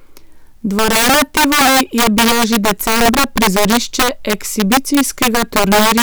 Dvorana Tivoli je bila že decembra prizorišče ekshibicijskega turnirja